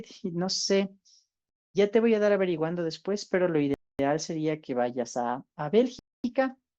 y no sé, ya te voy a dar averiguando después, pero lo ideal sería que vayas a, a Bélgica